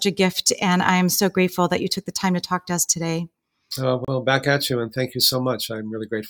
a gift, and I am so grateful that you took the time to talk to us today. Uh, well, back at you, and thank you so much. I'm really grateful.